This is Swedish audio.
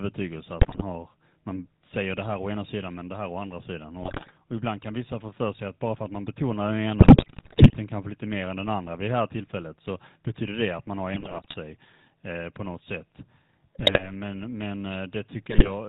övertygelse att man har man säger det här å ena sidan men det här å andra sidan. Och, och ibland kan vissa få för sig att bara för att man betonar den ena biten kanske lite mer än den andra vid det här tillfället så betyder det att man har ändrat sig eh, på något sätt. Eh, men, men eh, det tycker jag,